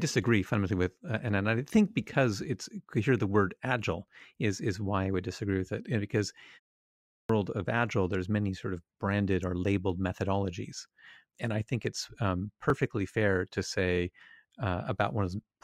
disagree fundamentally with, uh, and, and I think because it's here the word agile is is why I would disagree with it, because world of agile, there's many sort of branded or labeled methodologies, and I think it's um, perfectly fair to say. Uh, about one of those